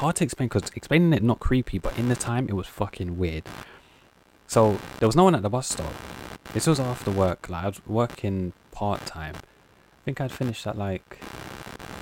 hard to explain because explaining it not creepy, but in the time it was fucking weird. So there was no one at the bus stop. This was after work. Like I was working part time. I think I'd finished at like.